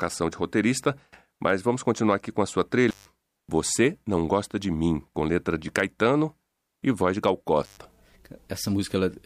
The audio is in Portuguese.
vocação de roteirista, mas vamos continuar aqui com a sua trilha. Você Não Gosta de Mim, com letra de Caetano e voz de Gal Costa. Essa música, ela,